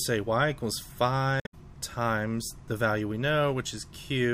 say y equals 5 times the value we know, which is q